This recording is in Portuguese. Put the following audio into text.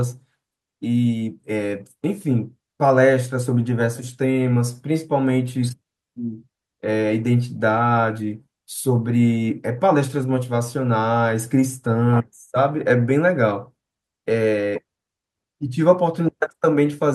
e, é, enfim, palestras sobre diversos temas, principalmente sobre, é, identidade, sobre é, palestras motivacionais, cristãs, sabe? É bem legal. E tive a oportunidade também de fazer